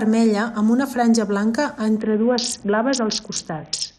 vermella, amb una franja blanca entre dues blaves als costats.